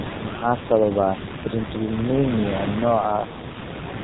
Maxaa sababa citrullinemia nooca I?